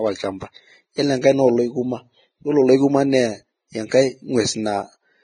ajo ketii olchampa. Iyiolo enkae naa olooikuma, engues naa